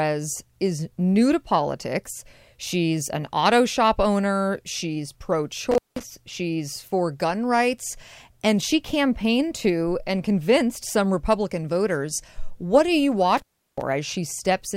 Perez is new to politics. She's an auto shop owner. She's pro choice. She's for gun rights. And she campaigned to and convinced some Republican voters. What are you watching for as she steps